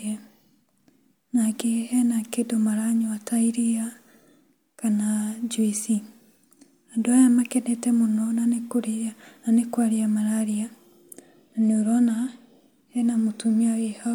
na angĩ hena kĩndũ maranyua ta iria kana juice . Andũ aya makenete mũno na nĩkwaria mararia, na nĩ ũrona hena mũtumia wĩ hau